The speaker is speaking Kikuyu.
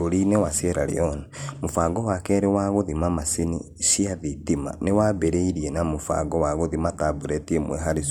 bũrũri-inĩ wa Sierra Leone, mũbango wa kerĩ wa gũthima macini cia thitima nĩ waambĩrĩirie na mũbango wa gũthima tablet ĩmwe harĩ